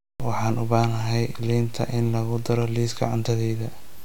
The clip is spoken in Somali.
Waxaan u baahanahay liinta in lagu daro liiska cuntadayda